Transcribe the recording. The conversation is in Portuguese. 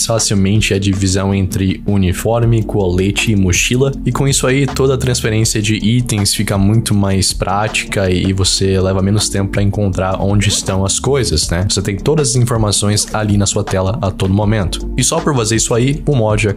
facilmente a divisão entre uniforme, colete e mochila, e com isso aí toda a transferência de itens fica muito mais prática e você leva menos tempo para encontrar onde estão as coisas, né? Você tem todas as informações ali na sua tela a todo momento. E só por fazer isso aí, o mod